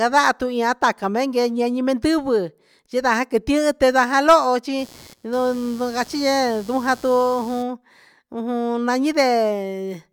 gavaha tuian tacan meen ye meen meen ndivɨ ndica jin tiin jaloho chi cachi yee ndu jaa juun ujun yee